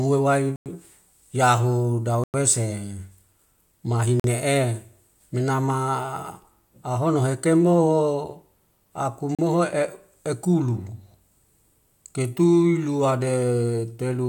ma hiya ema hiya ehoe dawese mahia ewai waile dawesema opie wai yahu, ma iya ma holo yahu na tuka ma opietuka ketu luade telu